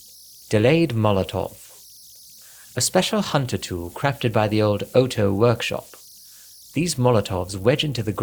Delayed Molotov. A special hunter tool crafted by the old Oto workshop. These Molotovs wedge into the